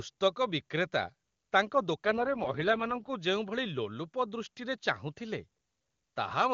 ପୁସ୍ତକ ବିକ୍ରେତା ତାଙ୍କ ଦୋକାନରେ ମହିଳାମାନଙ୍କୁ ଯେଉଁଭଳି ଲୋଲୁପ ଦୃଷ୍ଟିରେ ଚାହୁଁଥିଲେ, ତାହା